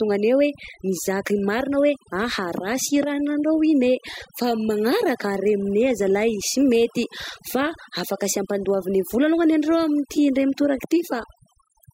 anay hoe nizaka ny marina hoe, ahà rasy i raha nandrahoinay fa amin'ny magnaraka aregninay e zalahy e sy mety fa afaka sy ampandoavinay vola longany andreo amty ndray mitoraka ty fa.